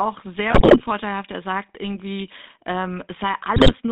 auch sehr unvorteilhaft. Er sagt irgendwie, ähm, es sei alles nur